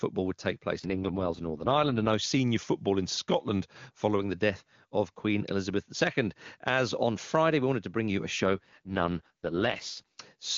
football would take place in England, Wales, and Northern Ireland, and no senior football in Scotland following the death of Queen Elizabeth II. As on Friday, we wanted to bring you a show nonetheless.